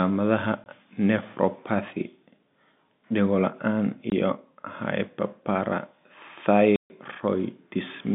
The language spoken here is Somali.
calaamadaha nephropathy, dhego-la'aan, iyo hyperparathyroidismka?